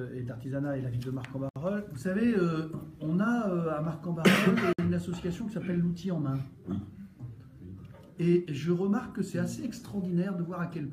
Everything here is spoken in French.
euh, et d'artisanat et la ville de marc en barreul Vous savez, on a à marc en barreul une association qui s'appelle l'outil en main. Et je remarque que c'est assez extraordinaire de voir à quel